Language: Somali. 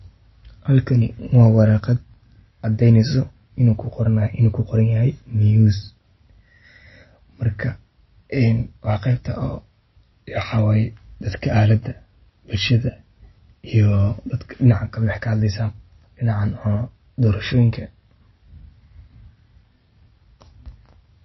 Horumarka degdegga ah ee baraha bulshada ayaa si weyn u beddelay habka ay dadka Soomaaliyeed, gaar ahaan dhalinyarada, uga qaybqaataan arrimaha siyaasadeed ee dalka. Baraha bulshada waxay noqdeen meel muhiim ah oo lagu faafiyo aragtiyo siyaasadeed, lagu dhaleeceeyo hoggaamiyeyaasha, loogana qaybgalo doodo furan oo xasaasi ah.